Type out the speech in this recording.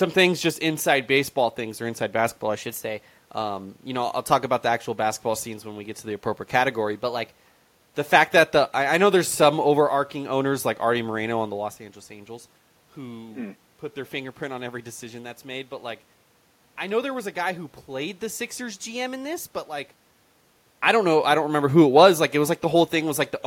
some things just inside baseball things or inside basketball, I should say. Um, you know, I'll talk about the actual basketball scenes when we get to the appropriate category, but like the fact that the I, I know there's some overarching owners like Arte Moreno on the Los Angeles Angels who mm. put their fingerprint on every decision that's made, but like I know there was a guy who played the Sixers GM in this, but like I don't know, I don't remember who it was. Like it was like the whole thing was like the